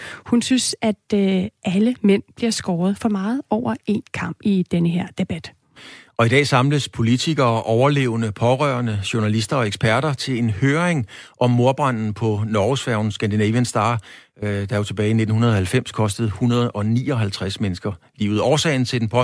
Hun synes, at øh, alle mænd bliver skåret for meget over en kamp i denne her debat. Og i dag samles politikere, overlevende, pårørende, journalister og eksperter til en høring om morbranden på Norgesfærgen Scandinavian Star, øh, der jo tilbage i 1990 kostede 159 mennesker livet. Årsagen til den